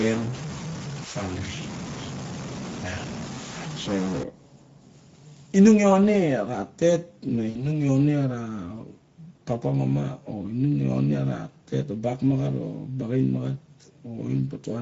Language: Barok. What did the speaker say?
dan family em. So- inung yione ra tet me inung yione a ra papa mama o inung yione ra bet bak maxat, o ain patuena,